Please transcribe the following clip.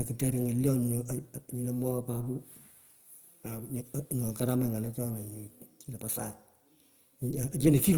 takuter nyu ngalyon nyu mwoghei, papo aa nyo karamach ng'alechonichino po sany chino ye nyu